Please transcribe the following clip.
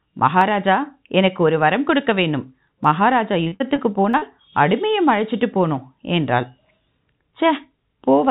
மகாராஜா எனக்கு ஒரு வரம் கொடுக்க வேண்டும் மகாராஜா யுத்தத்துக்கு போனால் அடிமையை அழைச்சிட்டு போனோம் என்றாள் சே போவல்லி